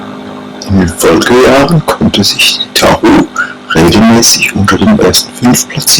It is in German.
In den Folgejahren konnte sich die "Taru" regelmäßig unter den ersten Fünf platzieren.